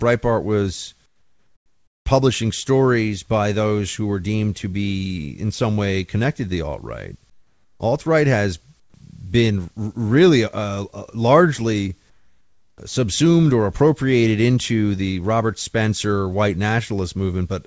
Breitbart was publishing stories by those who were deemed to be in some way connected to the alt right. Alt right has been really uh, uh largely subsumed or appropriated into the Robert Spencer white nationalist movement. But